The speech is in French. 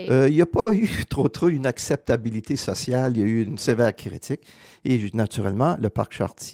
Euh, il n'y a pas eu trop trop une acceptabilité sociale, il y a eu une sévère critique. Et naturellement, le parc Chartier,